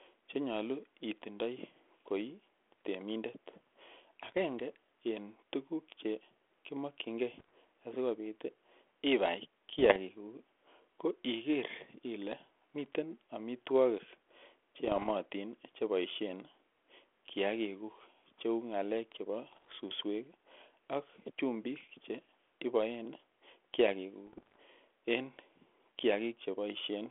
Che nyolu itindoi koi temindet agenge en tuguk Che ki mokyingei ge asikobit ibai kiagikuk ko iker ile miten amitwogik Che yomotin ii Che boisien kiagikuk cheu ngalek chebo suswek ak chumbik Che iboen ii kiagikuk en kiagik Che boisien